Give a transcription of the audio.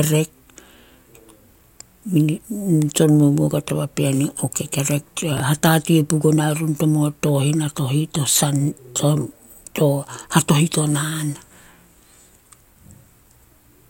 Tsonmomuo oguo to papean o kekerek. Hatatei pugua nae run tomo tooh Natohi to to hatohit o naan.